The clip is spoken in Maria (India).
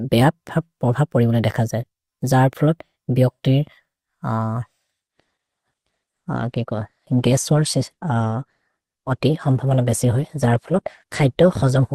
बेह पप परिमनत् देख जरे। जर फलोत् ब्जोग्तिर् गसोअल् अति हम्फमन बेसि होये, जर फलोत् खैतो होजम्